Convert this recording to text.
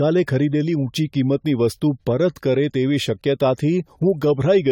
ખરીદેલી ઊંચી કિંમતની વસ્તુ પરત કરે તેવી શક્યતાથી હું ગભરાઈ